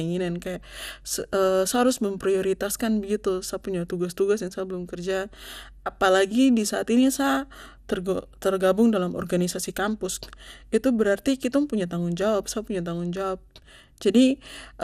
keinginan kaya sa harus memprioritaskan begitu sa punya tugas tugas yang sa belum kerja apalagi disaat ini sa tergabung dalam organisasi kampus itu berarti kitong punya tanggung jawab sa punya tanggung jawab jadi